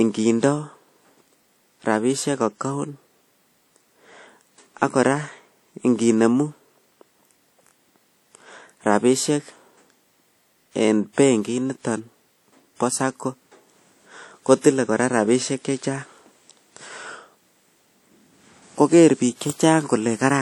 ingindo rapisiek account ak inginemu rapisiek en benkit niton bo sako kotile kora rapisiek che chang. Koger biik che chang kole